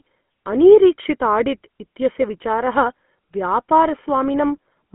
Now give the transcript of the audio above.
अनिरीक्षिताडिट् इत्यस्य विचारः व्यापारस्वामिनं